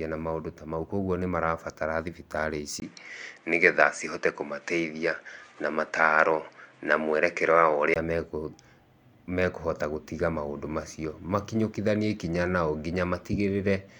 na maũndũ ta mau. Koguo nĩ marabatara thibitarĩ ici nĩ getha cihote kũmateithia na mataro na mwerekera wa ũrĩa mekũhota gũtiga maũndũ macio. Makinyũkithanie ikinya nao nginya matigĩrĩre